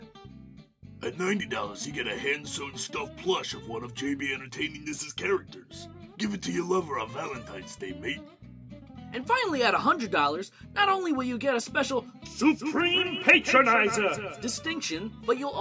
At $90, you get a hand-sewn stuffed plush of one of JB Entertaining This's characters. Give it to your lover on Valentine's Day, mate. And finally, at $100, not only will you get a special Supreme Patronizer! Distinction, but you'll